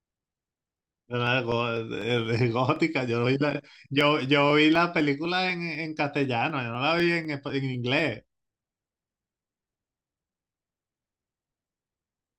Era gó- Es es gótica, yo vi la, yo, yo vi la película en, en castellano, yo no la vi en, espa- en inglés.